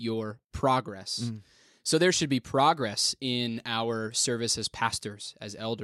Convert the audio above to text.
your progress. Mm. So there should be progress in our service as pastors, as elders.